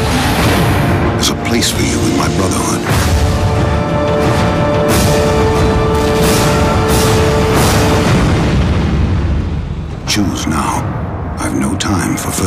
There's a place for you in my brotherhood. Choose now. I've no time for